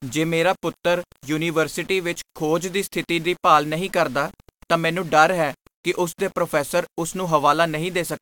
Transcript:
ਜੇ ਮੇਰਾ ਪੁੱਤਰ ਯੂਨੀਵਰਸਿਟੀ ਵਿੱਚ ਖੋਜ ਦੀ ਸਥਿਤੀ ਦੀ ਭਾਲ ਨਹੀਂ ਕਰਦਾ, ਤਾਂ ਮੈਨੂੰ ਡਰ ਹੈ ਕਿ ਉਸ ਦੇ ਪ੍ਰੋਫੈਸਰ ਉਸ ਨੂੰ ਹਵਾਲਾ ਨਹੀਂ ਦੇ